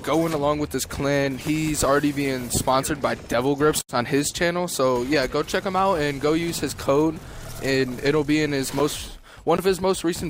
going along with this clan. He's already being sponsored by Devil Grips on his channel. So yeah, go check him out and go use his code, and it'll be in his most one of his most recent